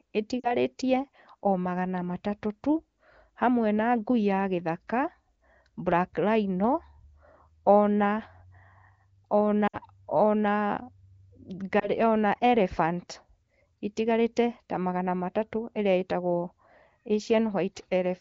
ĩtigarĩtie o magana matatũ tu hamwe na ngui ya gĩthaka, black rhino ona elephant itigarĩte ta magana matatũ ĩrĩa ĩtagwo asian white